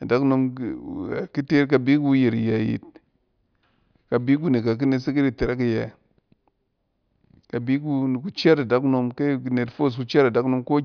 Adakunom aki te yit kɛbik wu ayit iyɛ yit. Kabik wu ne ka ki nesek yit itsrɛk iyɛ. Kabik wu ni kucɛɛt adakunom, kea gu net